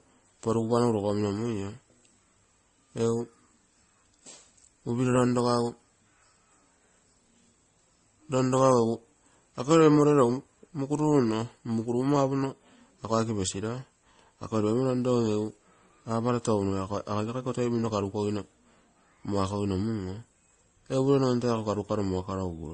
rogomino muio. Egu upino ronrogagu egu akoi loi moukeru egu mukurunno apounno ako aike pesira, ako oilopepio rongrogem aparo tou ako aike ako to minno karukogino mun oo.